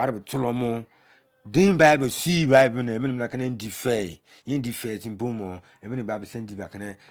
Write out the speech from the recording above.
wari bẹ tolomọ. Dein bai be sa yi bai bibini emini mini akini endi fẹ. Ye endi fẹ timi boo mọ emịnị ba bịsị endi ba kịnị